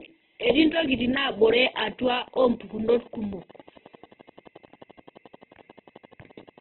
etii ntokitin nabore atua ompukunot kumok.